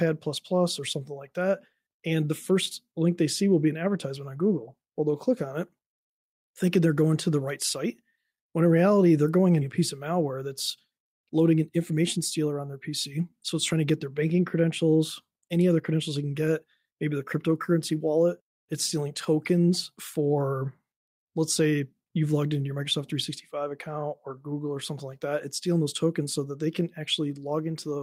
or something like that. And the first link they see will be an advertisement on Google. Well, they'll click on it thinking they're going to the right site when in reality they're going and a piece of malware that's loading an information stealer on their PC. So it's trying to get their banking credentials, any other credentials they can get, maybe their cryptocurrency wallet. It's stealing tokens for, let's say, you've logged into your Microsoft 365 account or Google or something like that. It's stealing those tokens so that they can actually log into